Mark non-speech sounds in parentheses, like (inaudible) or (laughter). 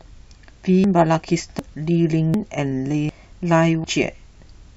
Vivian Balakrishnan Lee Ling Yen and (hesitation) Lai Weijie